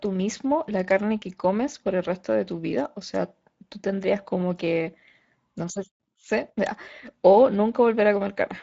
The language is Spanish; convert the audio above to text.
tú mismo la carne que comes por el resto de tu vida? O sea, tú tendrías como que, no sé, sé, ya, o nunca volver a comer carne.